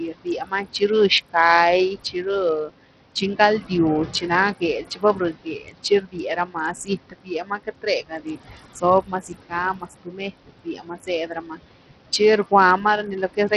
rdiema tchi rh xckai tchi rh’ tchi ngaldyw tchi na gel tchi va brh’gel tchi rdie rama zit rdie ma queity ree ga dizob ma zit ga mas th metr rdye ma zed rama tchi rgwa ma lo que es ra